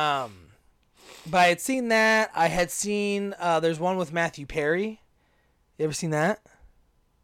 Um, but I had seen that. I had seen uh, there's one with Matthew Perry. You ever seen that?